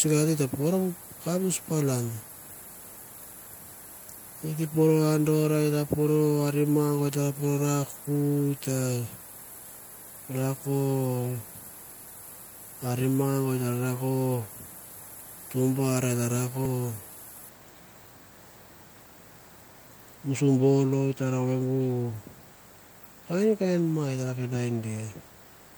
sikati et ta po abus palan eta poro andor, eta poro aringmar rako arimang rako arimang or et ta ra ko tem bar, tau bolo